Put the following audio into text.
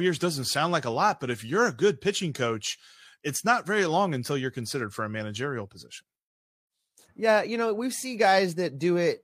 years doesn't sound like a lot, but if you're a good pitching coach, it's not very long until you're considered for a managerial position. Yeah, you know, we see guys that do it,